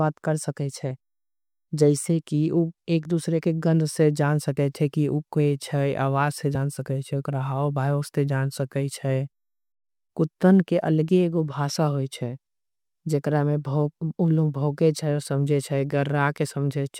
बात कर सकत हई। जैसे कि ओ एक दूसरा के गंध से जान सकयी छे हाव भाव। से जान सकयी छे कुत्तन के अलगे एको भाषा होई छे। उनलोग भूखे छे गरआ के समझे